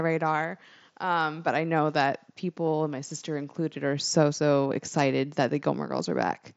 radar. Um, but I know that people, my sister included, are so, so excited that the Gilmore Girls are back.